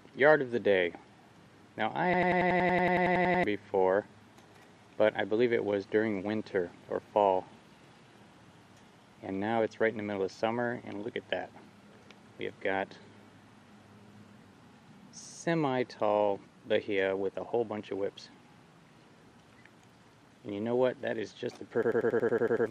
yard of the day. Now I before, but I believe it was during winter or fall. And now it's right in the middle of summer, and look at that. We have got semi-tall bahia with a whole bunch of whips. And you know what? That is just the perfect I'm